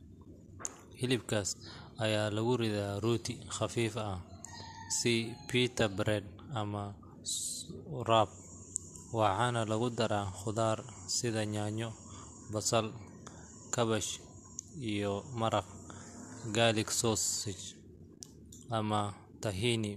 Hilibkaas ayaa lagu ridaa rooti khafiif ah sida pita bread ama wrap, waxaana lagu daraa khudaar sida yaanyo, basal, kaabash, iyo maraqa garlic sauce ama tahini.